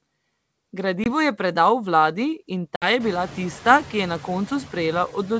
Gradivo je predal vladi in je bila tista, ki je na koncu sprejela